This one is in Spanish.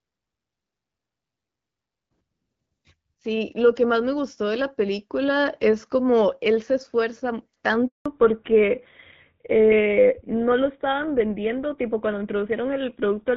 Sí, lo que más me gustó de la película es como él se esfuerza tanto porque... eh, no lo estaban vendiendo, tipo cuando introducieron el producto